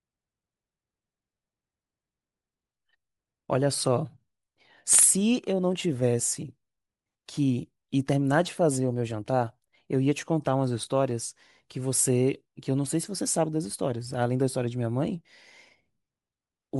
Olha só, se eu não tivesse que ir terminar de fazer o meu jantar, eu ia te contar umas histórias que você, que eu não sei se você sabe das histórias. Além da história de minha mãe,